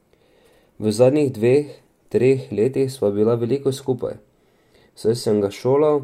V zadnjih dveh, treh letih sva bila veliko skupaj, saj sem ga šolal